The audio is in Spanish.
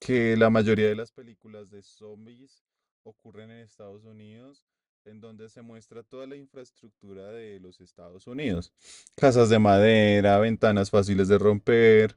que la mayoría de las películas de zombies ocurren en Estados Unidos, en donde se muestra toda la infraestructura de los Estados Unidos. Casas de madera, ventanas fáciles de romper,